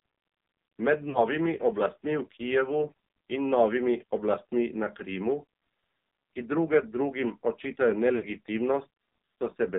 Med novimi oblastmi v Kijevu in novimi oblastmi na Krimu, ki druge drugim očitajo nelegitimnost, so se